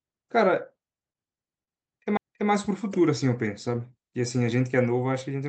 Cara, é mais pro futuro, assim, eu penso, sabe? E assim, a gente que é novo, acho que a gente